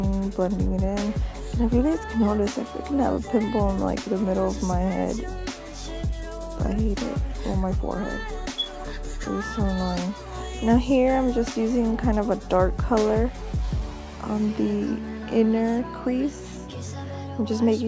blending it in and if you guys can notice i freaking have a pimple in like the middle of my head i hate it on my forehead It's so annoying now here i'm just using kind of a dark color on the inner crease i'm just making